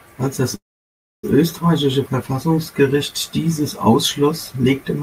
Als das österreichische Verfassungsgericht dieses ausschloss, legte